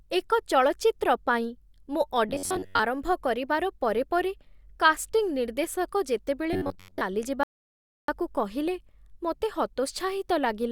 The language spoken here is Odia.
ଏକ ଚଳଚ୍ଚିତ୍ର ପାଇଁ ମୁଁ ଅଡିସନ୍ ଆରମ୍ଭ କରିବାର ପରେ ପରେ କାଷ୍ଟିଂ ନିର୍ଦ୍ଦେଶକ ଯେତେବେଳ ମୋତେ ଚାଲିଯିବାକୁ କହିଲେ, ମୋତେ ହତୋତ୍ସାହିତ ଲାଗିଲା।